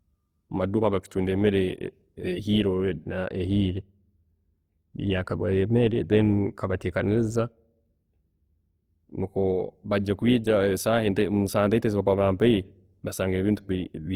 mumaduuka agakutunda emere eyeehiire already, nkagurayo emere then nkabateekaniriza nikwe bagende kwiija musaaha ezibampaire, basange ebintu